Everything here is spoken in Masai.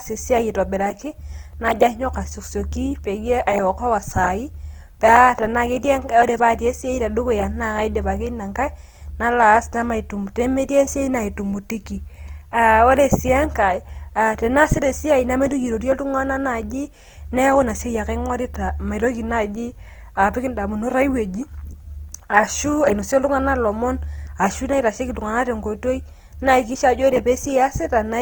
esiai aitobiraki, najo anyok asiokisioki peyie aiokoa isaai, paa tenetii esiai te dukuya naa kaidip ake ina kai. Nalo aas pee metii esiai naitumutiki. Ore sii enkai, tanaasita sii esiai namaitoki airorie iltung'ana naaji, neaku ina siai ake aing'orita maitoki naaji apik indamunot aai wueji, ashu ainosie iltung'ana ilomon, ashu naitesheki iltungana te nkoitoi, naihakikisha ajo pee esiai iasita